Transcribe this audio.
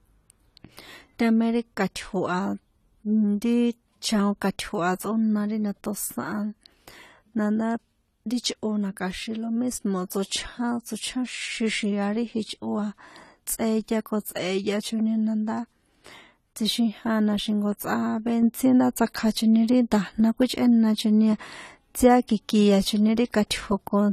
táa me ri kaṭjo̱ a ri chaon kaṭjo̱ a tsꞌóna ri niotosán a na ndá ri chꞌo na kaxin lo mismo tsochján tsochjáxin xia ri ichꞌo tsꞌeya ko tsꞌeyachoni na ndá tsixijan na xi̱nko tsꞌave ntsí ndá tsjakjachoni ri nda̱jna kuíchꞌénachoni a tsiaki̱kia̱choni ri kaṭjo̱ ko